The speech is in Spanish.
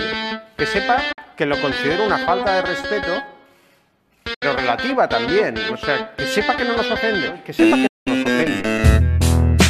que sepa que lo considero una falta de respeto, pero relativa también, o sea, que sepa que no nos ofende, que sepa que nos ofende,